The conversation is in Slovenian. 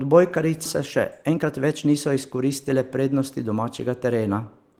Odbojkarice Alianse še enkrat več niso izkoristile prednosti domačega terena.